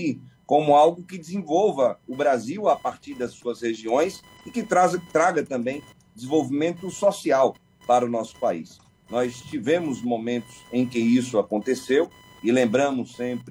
como algo que desenvolva o Brasil a partir das suas regiões e que traga, traga também desenvolvimento social para o nosso país. Nós tivemos momentos em que isso aconteceu e lembramos sempre